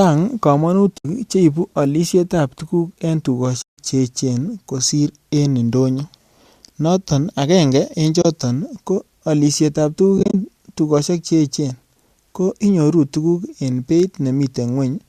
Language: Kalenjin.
Chang kamanutik che ibu alisietab tuguk en tugosiek che eechen kosir en indonyo. Noton agenge en choto ko alisietab tuguk en tugusiek che eechen ko inyoru tuguk eng beit ne miten ngweny